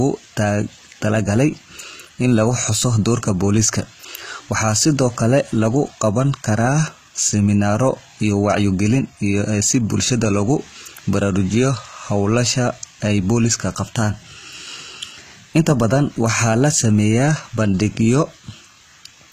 loogu talagalay in lagu xuso doorka booliska. Waxaa sidoo kale lagu qaban karaa siminaaro iyo wacyigelin si bulshada loogu baraarujiyo hawlaha ay boolisku qabtaan. Inta badan, waxaa la sameeyaa bandhigyo